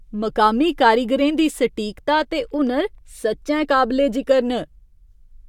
मकामी कारीगरें दी सटीकता ते हुनर सच्चैं काबले जिकर न।